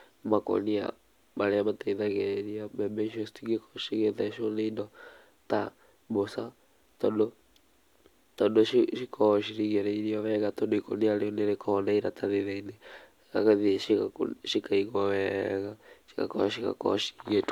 nĩ makũnia marĩa mateithagĩrĩria mbembe icio citĩngĩkorwo cigĩthecwo nĩ indo ta mbũca nĩ tondũ nĩ cĩkoragwo irigĩrĩirwo wega tondũ ĩkũnĩa rĩũ nĩ rĩkoragwo na ĩratathi thĩinĩ cigagĩthiĩ ciga cikaigwo wega cigakorwo cigĩtwo